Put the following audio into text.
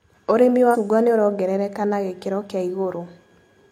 ũrĩmĩ macungwa nĩũrongerereka na gĩkĩro kia igũrũ.